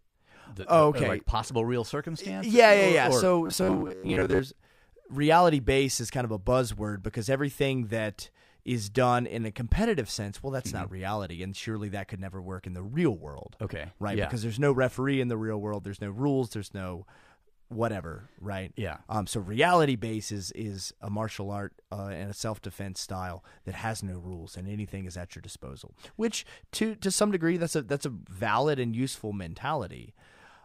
the, oh, okay like possible real circumstance? Yeah, yeah, yeah. Or, or so so you know, there's reality base is kind of a buzzword because everything that is done in a competitive sense, well, that's mm-hmm. not reality. And surely that could never work in the real world. Okay. Right. Yeah. Because there's no referee in the real world, there's no rules, there's no whatever. Right. Yeah. Um, so reality base is, is a martial art uh, and a self defense style that has no rules and anything is at your disposal, which to, to some degree, that's a, that's a valid and useful mentality.